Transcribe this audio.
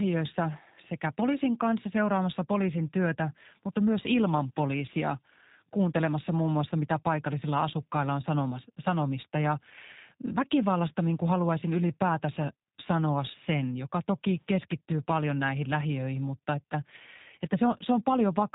lähiöissä sekä poliisin kanssa seuraamassa poliisin työtä, mutta myös ilman poliisia – kuuntelemassa muun muassa, mitä paikallisilla asukkailla on sanomista. Ja väkivallasta niin kuin haluaisin ylipäätänsä sanoa sen, joka toki keskittyy paljon näihin lähiöihin, mutta että, että se, on, se on paljon